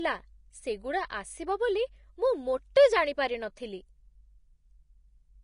ଥିଲା! ସେଗୁଡ଼ା ଆସିବ ବୋଲି ମୁଁ ମୋଟେ ଜାଣି ପାରିନଥିଲି ।